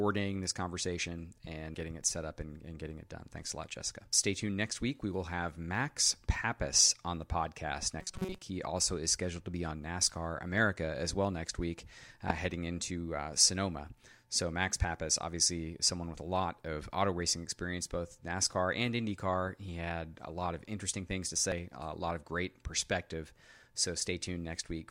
coordinating this conversation and getting it set up and, and getting it done. Thanks a lot, Jessica. Stay tuned next week. We will have Max Papis on the podcast next week. He also is scheduled to be on NASCAR America as well next week, uh, heading into uh, Sonoma. So Max Papis, obviously someone with a lot of auto racing experience, both NASCAR and IndyCar. He had a lot of interesting things to say, a lot of great perspective. So stay tuned next week